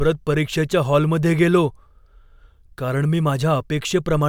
परीक्षेच्या हॉलमध्ये गेलो कारण मी माझ्या अपेक्षेप्रमाणे